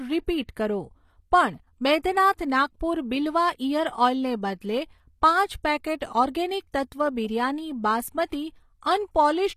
repeat કરો, પણ Baidyanath Nagpur Bilwa ear oil ને બદલે પાંચ packet organic Tattva biryani basmati unpolished